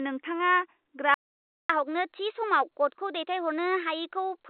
नोंथाङा ग्राहकनो थि समाव क'डखौ दैथायहरनो हायैखौ